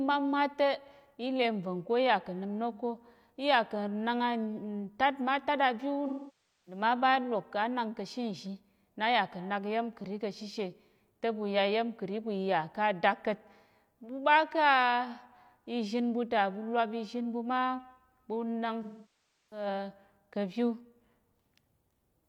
mamat te i lye nvongko iyakən nimnok ko iyakən nak a ntat ma tat aviu aɓa lok anang kashi nzhi nayakə nak iyemkəri kashishe tə ɓuya iyemkəri ɓu iya ka dak ka̱t ɓuɓa ka izhin ɓuta bulwap izhin ɓu ma bunang ka̱viu